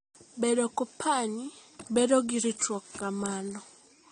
Bende kompanyi bedo gi ritruok kamano?